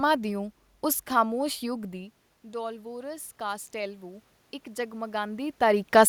ਦਿਓ ਉਸ ਖਾਮੋਸ਼ ਯੁੱਗ ਦੀ ਡੋਲਵੋਰਸ ਕਾਸਟੈਲਵੋ ਇਕ ਜਗ-ਮਗਾਂਦੀ ਤਾਰਿਕਾ